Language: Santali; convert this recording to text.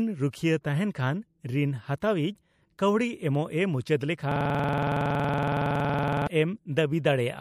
ᱨᱩᱠᱷᱭᱟᱹ ᱛᱟᱦᱮᱸᱱ ᱠᱷᱟᱱ, ᱨᱤᱱ ᱦᱟᱛᱟᱣᱤᱡ ᱠᱟᱹᱣᱰᱤ ᱮᱢᱚᱜᱼᱮ ᱢᱩᱪᱟᱹᱫ ᱞᱮᱠᱷᱟᱱ ᱨᱮᱭᱟᱜᱼᱮᱢ ᱫᱟᱹᱵᱤ ᱫᱟᱲᱮᱭᱟᱜᱼᱟ